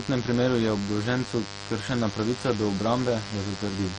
primeru je obdolžencu kršena pravica do obrambe, je zatrdil.